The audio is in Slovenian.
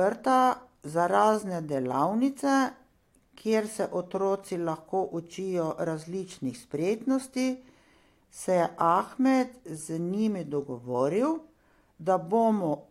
odprta za razne delavnice, kjer se otroci lahko učijo različnih spretnosti, se je Ahmed z njimi dogovoril, da bomo